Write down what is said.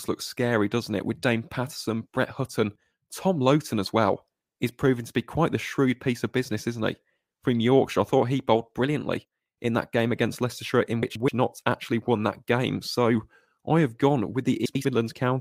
looks scary, doesn't it? With Dane Paterson, Brett Hutton, Tom Loten as well is proving to be quite the shrewd piece of business, isn't he? From Yorkshire, I thought he bowled brilliantly in that game against Leicestershire, in which Notts actually won that game. So I have gone with the East Midlands